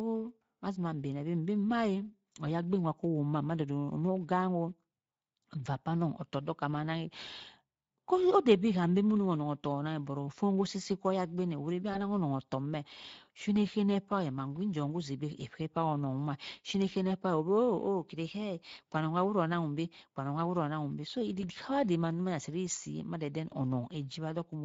mazima mbenebi mmah eh oya gbiri amoh woh ma madeden onoh gangho va phanong ottoh bhe kha ma nanghe odebi ham benibi tteh onionong ottoh onangha ofowu si si kho oyagbin eh oyhuri bi anang onong ottoh oshini eko okphahe meh maan njom bi ekho okphahe onong duma shini ekoh ekphahe obi oho ho keni he kwanong duma onang hum bi kwanong duma onanghum bi so iddik kawa daman duah seh di si madeden onong ejiwa